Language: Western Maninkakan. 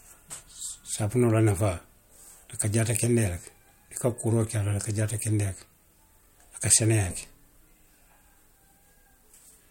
Saafinoo la nafaa, a ka jaata kendeyaa le ke. I ka kuuroo ke a la le, i ka jaata kendeyaa ke, a ka seneyaa ke.